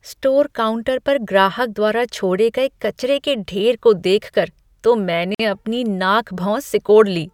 Store counter पर ग्राहक द्वारा छोड़े गए कचरे के ढेर को देखकर तो मैंने अपनी नाक भौं सिकोड़ ली।